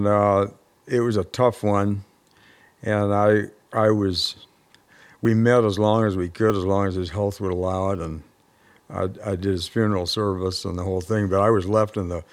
uh, it was a tough one, and I I was we met as long as we could, as long as his health would allow it, and. I, I did his funeral service and the whole thing, but I was left in the